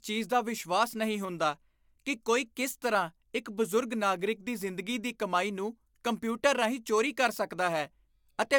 ਚੀਜ਼ ਦਾ ਵਿਸ਼ਵਾਸ ਨਹੀਂ ਹੁੰਦਾ ਕਿ ਕੋਈ ਕਿਸ ਤਰ੍ਹਾਂ ਇੱਕ ਬਜ਼ੁਰਗ ਨਾਗਰਿਕ ਦੀ ਜ਼ਿੰਦਗੀ ਦੀ ਕਮਾਈ ਨੂੰ ਕੰਪਿਊਟਰ ਰਾਹੀਂ ਚੋਰੀ ਕਰ ਸਕਦਾ ਹੈ ਅਤੇ